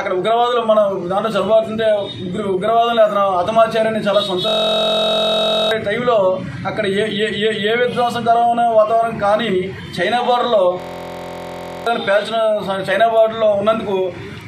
అక్కడ ఉగ్రవాదులు మన దాంట్లో చదువుతుంటే ఉగ్ర ఉగ్రవాదులు అతను హతమార్చారని చాలా టైంలో అక్కడ ఏ ఏ ఏ ఏ విధ్వంసకరమైన వాతావరణం కానీ చైనా బార్డర్లో కానీ పేల్చిన చైనా బార్డర్లో ఉన్నందుకు